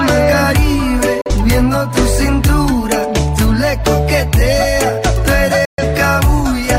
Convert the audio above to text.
en el Caribe, viendo tu cintura. Tú le coqueteas, tú eres un cabulla.